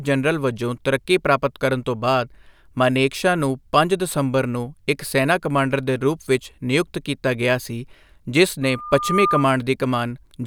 general ਵਜੋਂ ਤਰੱਕੀ ਪ੍ਰਾਪਤ ਕਰਨ ਤੋਂ ਬਾਅਦ, ਮਾਨੇਕਸ਼ਾ ਨੂੰ ਪੰਜ ਦਸੰਬਰ ਨੂੰ ਇੱਕ ਸੈਨਾ ਕਮਾਂਡਰ ਦੇ ਰੂਪ ਵਿੱਚ ਨਿਯੁਕਤ ਕੀਤਾ ਗਿਆ ਸੀ, ਜਿਸ ਨੇ ਪੱਛਮੀ ਕਮਾਂਡ ਦੀ ਕਮਾਨ